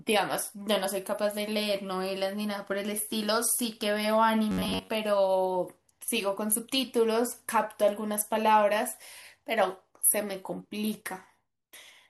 digamos, yo no soy capaz de leer novelas ni nada por el estilo, sí que veo anime, pero sigo con subtítulos, capto algunas palabras, pero se me complica.